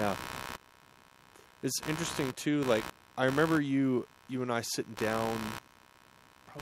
yeah. It's interesting too, like I remember you you and I sitting down probably